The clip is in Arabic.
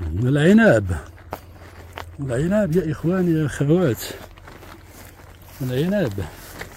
العناب العناب يا إخواني يا أخوات العناب